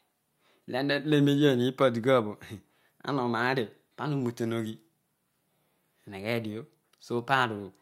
watahe nedian ipa dikuabho ana onaerio pana onute eghi oheghe dio parobu